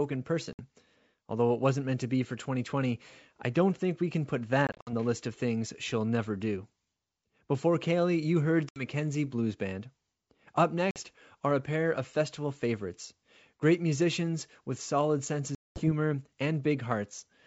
in person. Although it wasn't meant to be for 2020, I don't think we can put that on the list of things she'll never do. Before Kaylee, you heard Mackenzie Blues Band. Up next are a pair of festival favorites Great musicians with solid senses humor and big hearts,